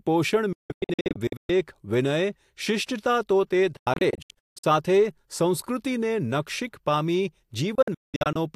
પોષણ મેળવીને વિવેક, વિનય, શિષ્ટતા તો તે ધારેજ સાથે, સંસ્કૃતિને નખશિખ પામી જીવનવિદ્યાનો